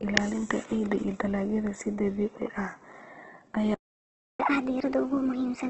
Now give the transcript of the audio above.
Ilaalinta ciidda iyo dalagyada si dabiici ah ayaa ah diiradda ugu muhiimsan